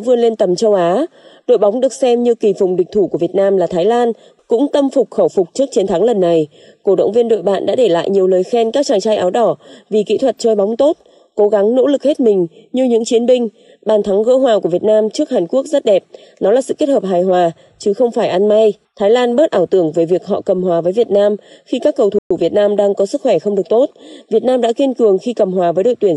vươn lên tầm châu Á. Đội bóng được xem như kỳ phùng địch thủ của Việt Nam là Thái Lan, cũng tâm phục khẩu phục trước chiến thắng lần này. Cổ động viên đội bạn đã để lại nhiều lời khen các chàng trai áo đỏ vì kỹ thuật chơi bóng tốt, cố gắng nỗ lực hết mình như những chiến binh. Bàn thắng gỡ hòa của Việt Nam trước Hàn Quốc rất đẹp, nó là sự kết hợp hài hòa chứ không phải ăn may. Thái Lan bớt ảo tưởng về việc họ cầm hòa với Việt Nam khi các cầu thủ Việt Nam đang có sức khỏe không được tốt. Việt Nam đã kiên cường khi cầm hòa với đội tuyển